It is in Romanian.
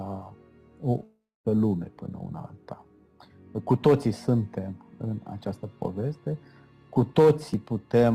o lume până una alta. Cu toții suntem în această poveste, cu toții putem